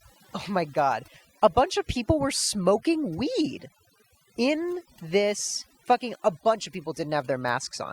oh my god a bunch of people were smoking weed in this fucking a bunch of people didn't have their masks on,